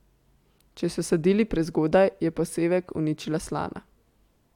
Če so sadili prezgodaj, je posevek uničila slana.